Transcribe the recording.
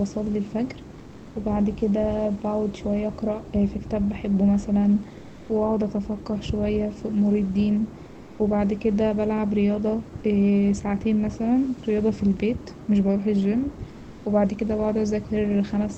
وبصلي الفجر وبعد كده بقعد شوية اقرأ في كتاب بحبه مثلا وأقعد اتفقه شوية في أمور الدين وبعد كده بلعب رياضة ساعتين مثلا رياضة في البيت مش بروح الجيم وبعد كده بقعد أذاكر خمس